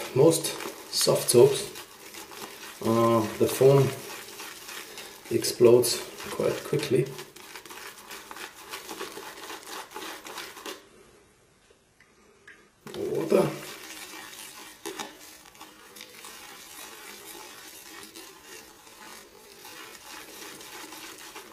most soft soaps uh, the foam explodes quite quickly. Water.